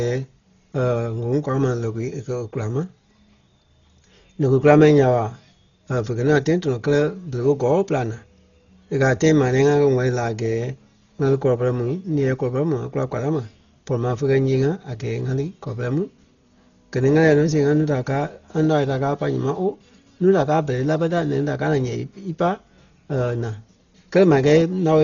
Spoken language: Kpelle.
gɛɛ ŋ̀óŋ kɔlɔ ma lɔki e kɛ̀ kula ma. Lɔki kula ma nya ɓa vè kɛ ni a tãi tɔnɔ kɛlɛ berei ɓé gɔ́ɔ e pîlaŋ la. E kɛ̀ a tãi maa nɛ̃ɛ ŋá kɛ wɛli la a gɛɛ ŋa lí kɔlɔ pɛrɛ mu, ńiɛɛ kɔlɔ pɔrɔŋ mu ŋa kula kwaa ta ma pɔri ma fé kɛ ni ńyee-ŋa a gɛɛ ŋá lí kɔlɔ pɛrɛ mu. Gɛ ni ŋá lɛ́ɛ nɔ sée ŋa nuu da káa ŋa nao da káa pai ǹyɛɛ mai oooo, núu da káa bɛrɛ la bɛ ti ta nɛni da káa naa ǹyɛɛ í pai naa. Kɛ́lɛ m̀are kɛɛ nao